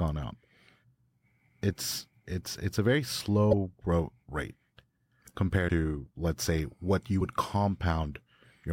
gone up, it's it's it's a very slow growth rate compared to let's say what you would compound your